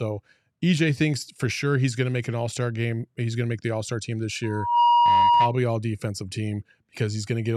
so EJ thinks for sure he's going to make an All Star game. He's going to make the All Star team this year, um, probably All Defensive team because he's going to get